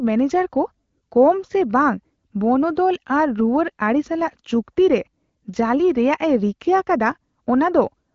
manager ᱠᱚ ᱠᱚᱢ ᱥᱮ ᱵᱟᱝ ᱵᱚᱱᱚᱫᱚᱞ ᱟᱨ ᱨᱩᱣᱟᱹᱲ ᱟᱹᱨᱤ ᱥᱟᱞᱟᱜ ᱪᱩᱠᱛᱤ ᱨᱮ ᱡᱟᱹᱞᱤ ᱨᱮᱭᱟᱜᱼᱮ ᱨᱤᱠᱟᱹ ᱟᱠᱟᱫᱟ ᱚᱱᱟ ᱫᱚ